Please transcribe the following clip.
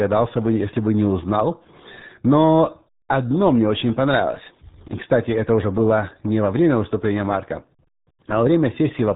догадался бы, если бы не узнал. Но одно мне очень понравилось. Кстати, это уже было не во время выступления Марка, а во время сессии